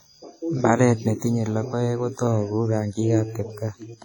Mbaret ne tinyei logoek ko togu rangikab kipkaa